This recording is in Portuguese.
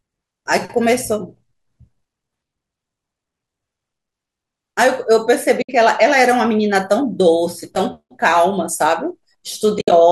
Aí começou. Aí eu, eu percebi que ela, ela era uma menina tão doce, tão calma, sabe? Estudiosa.